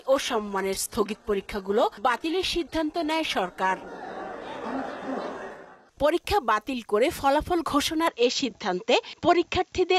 ও সম্মানের স্থগিত পরীক্ষাগুলো বাতিলের সিদ্ধান্ত নেয় সরকার পরীক্ষা বাতিল করে ফলাফল ঘোষণার এই সিদ্ধান্তে পরীক্ষার্থীদের